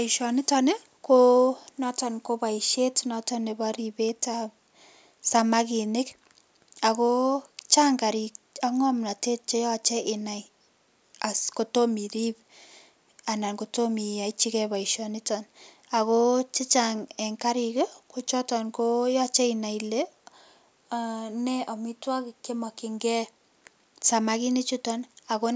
Poishonitoni ko noton ko poishet noto nebo ripet ap samakinik Ako Chang karik ak ng'omnotet cheachei inai kotomirip, ana kotomo iyaiboisioniton Ako checheang eng karik kochoton ko yochei inai ile me omitwokik che mokchinke samakinik chuton